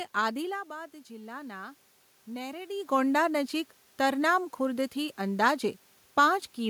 આદિલાબાદ જિલ્લાના નેરેડીગોંડા નજીક તરનામ ખુર્દથી અંદાજે પાંચ